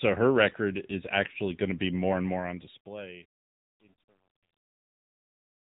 so her record is actually going to be more and more on display in terms of votes for